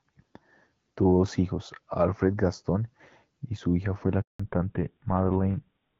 Tuvo dos hijos, Alfred Gastón y su hija fue la cantante Madeleine